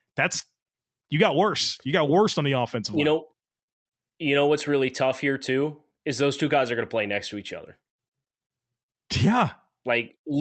That's you got worse. You got worse on the offensive. You line. know, you know what's really tough here too is those two guys are going to play next to each other. Yeah. Like lo-